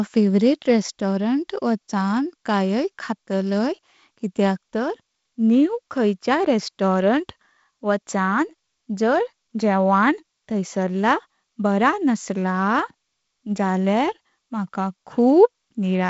favourite restaurant वाचनं कायं खातलं कित्याक तार न्यू खायच्या रेस्टॉरंट वाचनं जर जेवण थायसरलं बरा नसला दौरान माका खूप